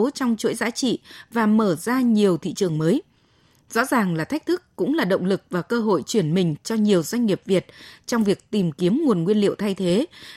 trong chuỗi giá trị và mở ra nhiều thị trường mới. Rõ ràng là thách thức cũng là động lực và cơ hội chuyển mình cho nhiều doanh nghiệp Việt trong việc tìm kiếm nguồn nguyên liệu thay thế